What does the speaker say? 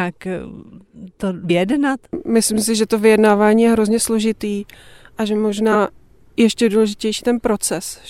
nějak eh, to vyjednat? Myslím si, že to vyjednávání je hrozně složitý a že možná ještě důležitější ten proces,